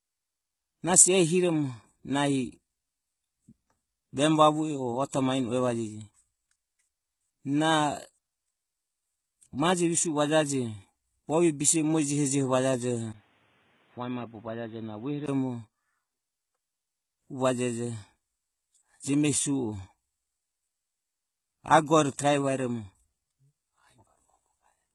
nasi ehi hiromo nahi vemu vavue e o ota ma ino uevajeje na maje visue vajaje bovie bise e mue jehejehe hue mae bogo bajajeje uvajeje jemehi sivu e ae goero trie vae garejo